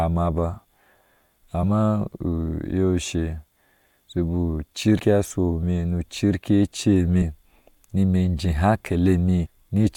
maba ama iye ushe shubu cirkihe ashu eme. nu cirkihe echeme, ni me jɛɛha akele eme ni